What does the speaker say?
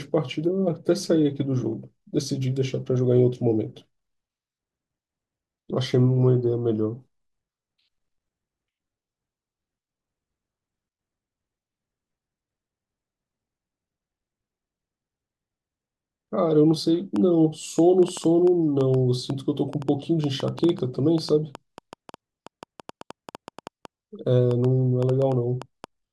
de partida até sair aqui do jogo. Decidi deixar para jogar em outro momento. Eu achei uma ideia melhor. Cara, eu não sei, não. Sono, sono, não. Eu sinto que eu tô com um pouquinho de enxaqueca também, sabe? É, não, não é legal, não.